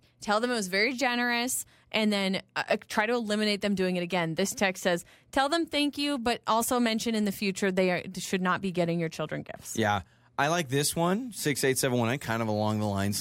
tell them it was very generous, and then uh, uh, try to eliminate them doing it again. This text says, tell them thank you, but also mention in the future they are, should not be getting your children gifts. Yeah. I like this one, 68719, kind of along the lines,